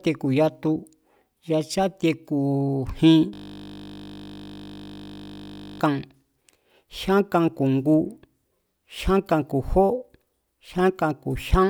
ku̱ yatu, yachátie ku̱ jin, kan, jya kan ku̱ ngu, ky̱a̱n kan ku̱ jó. jyán kan ku̱ jyán,